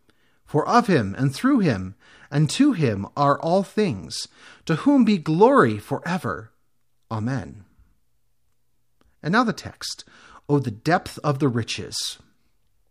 For of him, and through him, and to him are all things, to whom be glory for ever. Amen. And now the text. O oh, the depth of the riches!